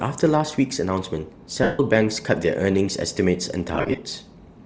after last week's announcement several banks cut their earnings estimates and targets